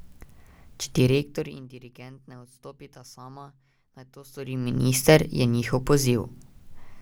Če direktor in dirigent ne odstopita sama, naj to stori minister, je njihov poziv.